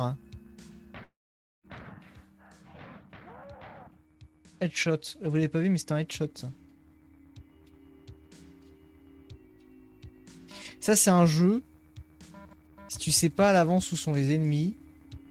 Headshot. Vous l'avez pas vu mais c'était un headshot ça. Ça c'est un jeu. Si tu sais pas à l'avance où sont les ennemis,